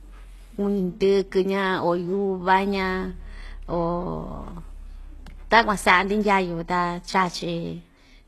kuñu hndɨkɨ ña o yuva ña o takuan sa'a‑ndi ndyayu ta chachi